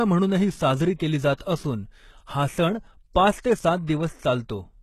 म्हणूनही साजरी केली जात असून हा सण पाच ते सात दिवस चालतो.